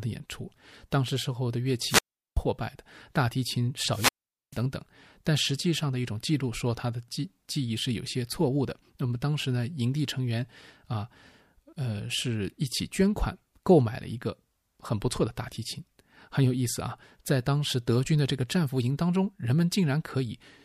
的演出。当时时候的乐器破败的，大提琴少等等。但实际上的一种记录说他的记记忆是有些错误的。那么当时呢，营地成员啊。呃，是一起捐款购买了一个很不错的大提琴，很有意思啊。在当时德军的这个战俘营当中，人们竟然可以